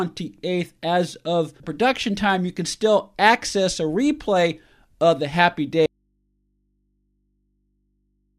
28th. As of production time, you can still access a replay of the Happy Days